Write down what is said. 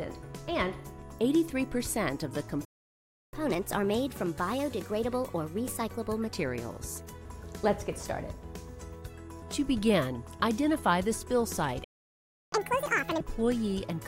and 83% of the components are made from biodegradable or recyclable materials. Let's get started. To begin, identify the spill site and close it off from employee and